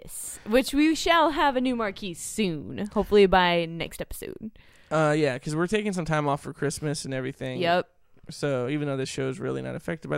Yes, which we shall have a new marquee soon. Hopefully by next episode. Uh, yeah, because we're taking some time off for Christmas and everything. Yep. So even though this show is really not affected by